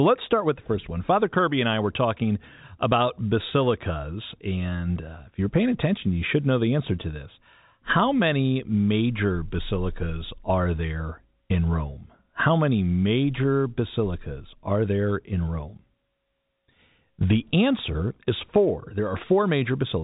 let's start with the first one. Father Kirby and I were talking about basilicas, and uh, if you're paying attention, you should know the answer to this. How many major basilicas are there in Rome? How many major basilicas are there in Rome? The answer is four. There are four major basilicas